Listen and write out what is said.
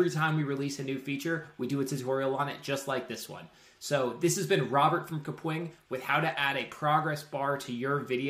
time we release a new feature, we do a tutorial on it just like this one. So this has been Robert from Kapwing with how to add a progress bar to your video.